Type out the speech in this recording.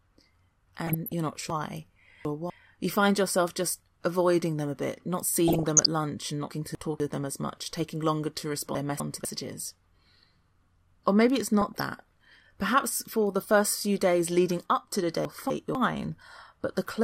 and you're not sure why. You find yourself just avoiding them a bit, not seeing them at lunch and not talking to them as much, taking longer to respond to their messages. Or maybe it's not that. Perhaps for the first few days leading up to the date, you're fine, but the